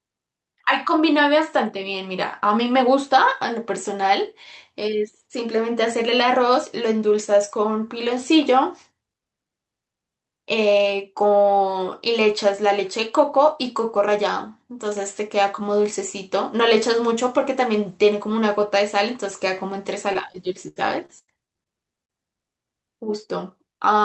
Ay, combina bastante bien, mira, a mí me gusta, a lo personal, es simplemente hacerle el arroz, lo endulzas con piloncillo, eh, con, y le echas la leche de coco y coco rallado, entonces te queda como dulcecito, no le echas mucho porque también tiene como una gota de sal, entonces queda como entre salado y dulce, ¿sabes? Justo. Ah,